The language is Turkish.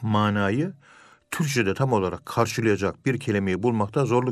manayı Türkçe'de tam olarak karşılayacak bir kelimeyi bulmakta zorluk